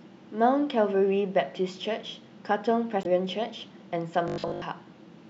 Mount Calvary Baptist Church Katong Presbyterian Church and Samsung Hub